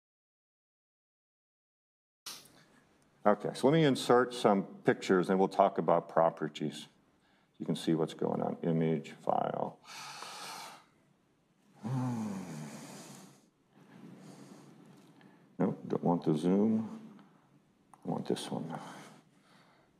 was Okay, so let me insert some pictures and we'll talk about properties. You can see what's going on. Image, file. Hmm. Nope, don't want the zoom. I want this one.